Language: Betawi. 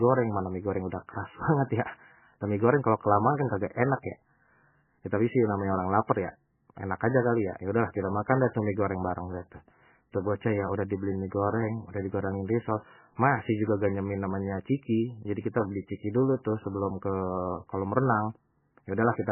goreng mana mie goreng udah keras banget ya, mie goreng kalau kelamaan kan kagak enak ya tapi sih namanya orang lapar ya enak aja kali ya, ya udah kita makan dah tu mie goreng bareng dah tu bocah ya udah dibeliin mie goreng ada digoreng risol, masih juga ganyemin namanya ciki jadi kita beli ciki dulu tuh sebelum ke kolam renang, ya udahlah kita